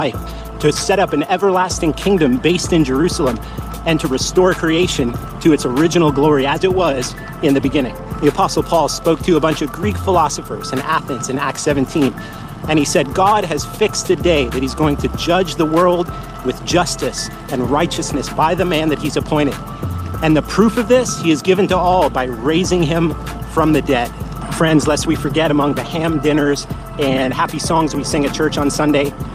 life, to set up an everlasting kingdom based in Jerusalem, and to restore creation to its original glory as it was in the beginning. The Apostle Paul spoke to a bunch of Greek philosophers in Athens in Acts 17. And he said, God has fixed a day that he's going to judge the world with justice and righteousness by the man that he's appointed. And the proof of this he has given to all by raising him from the dead friends, lest we forget among the ham dinners and happy songs we sing at church on Sunday,